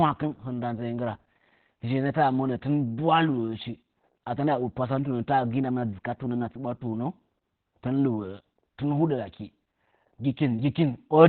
mwəkɨn hɨnə nɗə nzəngy, nggɨwə, zhəənət, ə monə tɨn ɓwəə lɨwochɨ, ətərɗə pwəsəntuwənə tə ɗə gɨɨnɗəmɨnə ɗzɨkəttumə hɨmɨnə tsɨɓwətuməu, tɨn lɨwoə tən huɗə ekɨ, gɨkɨn gɨkɨn,